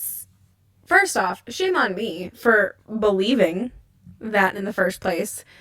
it's first off, shame on me for believing that in the first place